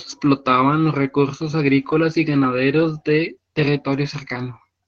explotaban los recursos agrícolas y ganaderos de territorio cercano.